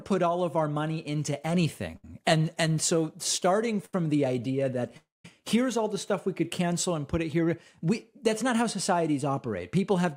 put all of our money into anything. And and so starting from the idea that here's all the stuff we could cancel and put it here, we that's not how societies operate. People have